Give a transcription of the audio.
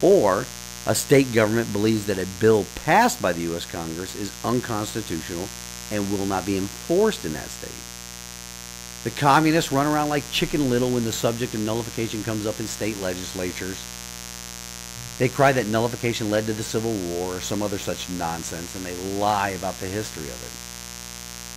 or a state government believes that a bill passed by the U.S. Congress is unconstitutional and will not be enforced in that state. The communists run around like chicken little when the subject of nullification comes up in state legislatures. They cry that nullification led to the Civil War or some other such nonsense, and they lie about the history of it.